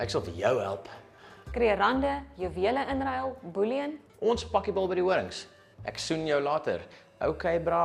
Ek sal vir jou help. Kry rande, juwele inruil, bullion. Ons pakkie bal by die horings. Ek soen jou later. OK,